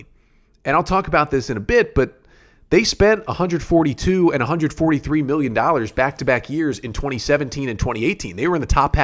And I'll talk about this in a bit, but they spent 142 and 143 million dollars back-to-back years in 2017 and 2018. They were in the top